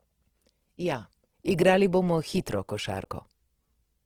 Ja, igrali bomo hitro košarko.